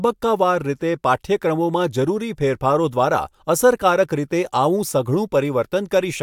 તબક્કાવાર રીતે પાઠ્યક્રમોમાં જરૂરી ફેરફારો દ્વારા અસરકારક રીતે આવું સઘળું પરિવર્તન કરી